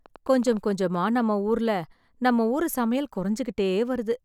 கொஞ்சம் கொஞ்சமா நம்ம ஊர்ல நம்ம ஊரு சமையல் குறைஞ்சிக்கிட்டே வருது